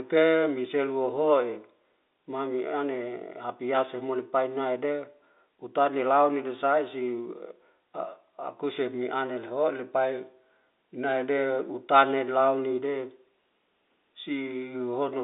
aneke miselu wuahoi mamiane hapiase molepai naide utadi launi desaisi akuse me ane leho lepai naide utane launide si hono